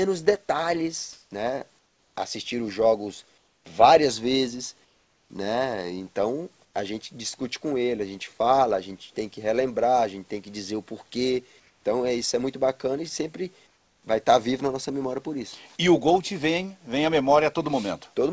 os detalhes, né? Assistir os jogos várias vezes, né? Então, a gente discute com ele, a gente fala, a gente tem que relembrar, a gente tem que dizer o porquê. Então, é isso é muito bacana e sempre vai estar tá vivo na nossa memória por isso. E o gol te vem, vem à memória a todo momento. Todo